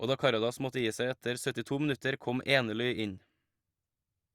Og da Karadas måtte gi seg etter 72 minutter kom Enerly inn.